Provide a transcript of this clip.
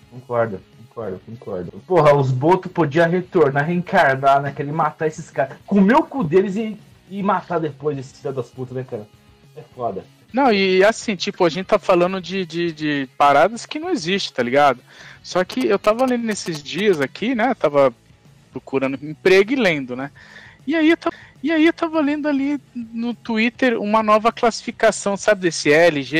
Concordo, concordo, concordo. Porra, os Boto podiam retornar, reencarnar, né? Querer matar esses caras. Comer o cu deles e, e matar depois esses filhos das putas, né, cara? É foda. Não, e assim, tipo, a gente tá falando de, de, de, paradas que não existe, tá ligado? Só que eu tava lendo nesses dias aqui, né? Tava procurando emprego e lendo, né? E aí eu tava lendo ali no Twitter uma nova classificação, sabe, desse